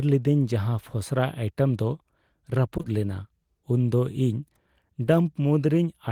ᱞᱤᱫᱟᱹᱧ ᱡᱟᱦᱟᱸ ᱯᱷᱚᱥᱨᱟ ᱟᱭᱴᱮᱢ ᱫᱚ ᱨᱟᱹᱯᱩᱫ ᱞᱮᱱᱟ ᱩᱱᱫᱚ ᱤᱧ ᱰᱟᱢᱯ ᱢᱩᱫᱽᱨᱮᱧ